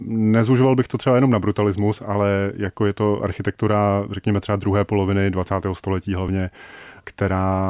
nezužoval bych to třeba jenom na brutalismus, ale jako je to architektura, řekněme třeba druhé poloviny 20. století hlavně, která